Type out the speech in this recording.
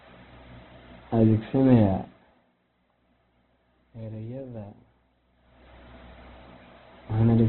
adeegsadaa